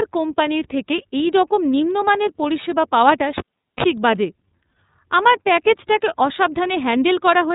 কোম্পানির থেকে এইরকম নিম্ন মানের পরিষেবা পাওয়াটা বাজে। আমার প্যাকেজটাকে অসাবধানে হ্যান্ডেল করা